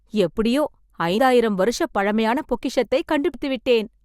எப்படியோ, ஐந்தாயிரம் வருஷ பழமையான பொக்கிஷத்தை கண்டுபிடித்து விட்டேன்